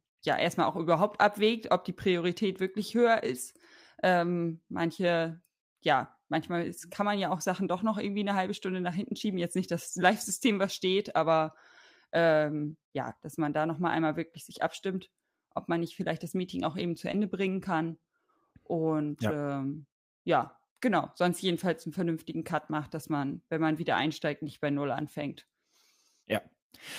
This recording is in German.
ja erstmal auch überhaupt abwägt, ob die Priorität wirklich höher ist. Ähm, manche, ja, manchmal ist, kann man ja auch Sachen doch noch irgendwie eine halbe Stunde nach hinten schieben. Jetzt nicht das Live-System, was steht, aber ähm, ja, dass man da nochmal einmal wirklich sich abstimmt, ob man nicht vielleicht das Meeting auch eben zu Ende bringen kann. Und ja, ähm, ja genau, sonst jedenfalls einen vernünftigen Cut macht, dass man, wenn man wieder einsteigt, nicht bei Null anfängt. Ja.